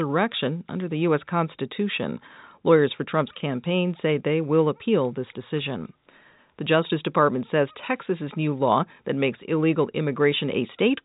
insurrection under the U.S. Constitution. Lawyers for Trump's campaign say they will appeal this decision. The Justice Department says Texas's new law that makes illegal immigration a state